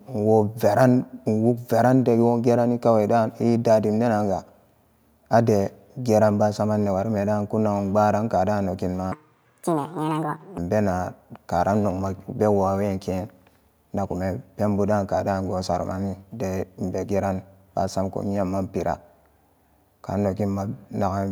inwo veran inwuk dewo gerani kawe dan dadimdenanga ade geran basaman newari medan ku nagum pbaran kadan ma time nyenan go inbena karan nogmabeb waweken naguman pembudan karan go saran de ibegeran basamkun nyamman pira kan nogin manag